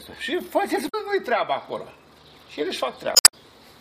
Și faceți-vă voi treaba acolo. Și el își fac treaba.